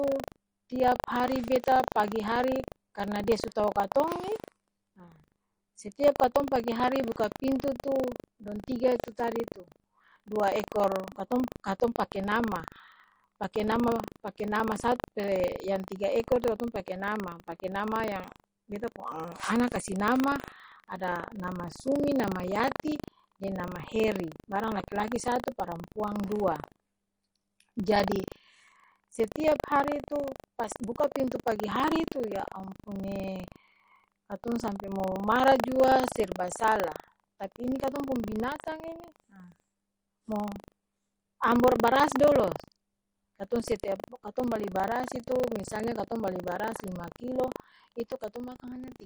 tiap hari beta pagi hari karna dia su tau katong ni ha setiap katong pagi hari buka pintu tu dong tiga itu tadi tu, dua ekor katong, katong pake nama! Pake nama-pake nama- yang tiga ekor tu katong pake nama, pake nama yang beta pung ana kasi nama, ada nama sumi, nama yati, deng nama heri, barang laki-laki satu, parampuang dua, jadi setiap hari tu pas buka pintu pagi hari tu ya ampun'ee katong sampe mo mara jua serba salah, tapi ini katong pung binatang ini ha, mo ambor baras dolo, katong setiap katong bali baras itu, misalnya katong bali baras lima kilo, itu katong makang hanya